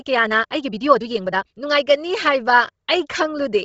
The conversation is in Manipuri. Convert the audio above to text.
ꯀꯌꯥꯅ ꯑꯩꯒꯤ ꯚꯤꯗꯤꯑꯣ ꯑꯗꯨ ꯌꯦꯡꯕꯗ ꯅꯨꯡꯉꯥꯏꯒꯅꯤ ꯍꯥꯏꯕ ꯑꯩ ꯈꯪꯂꯨꯗꯦ!